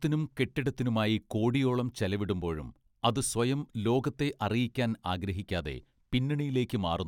കെട്ടിടത്തിനുമായി കോടിയോളം ചെലവിടുമ്പോഴും അതു സ്വയം ലോകത്തെ അറിയിക്കാൻ ആഗ്രഹിക്കാതെ പിന്നണിയിലേക്കു മാറുന്നു